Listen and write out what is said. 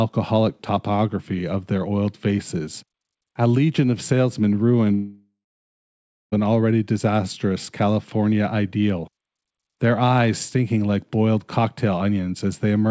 alcoholic topography of their oiled faces, a legion of salesmen ruined an already disastrous California ideal, their eyes stinking like boiled cocktail onions as they